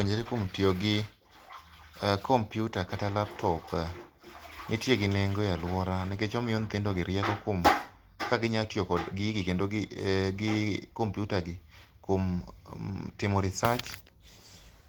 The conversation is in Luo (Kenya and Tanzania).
kuom tiyo gi kompiuta kata laptop, entie gi nengo e aluora nikech omiyo nyithindogi rieko kaka ginyalo tiyo kod gigi kod kompiuta gi, kuom timo research